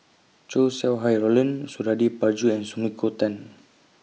Chow Sau Hai Roland Suradi Parjo and Sumiko Tan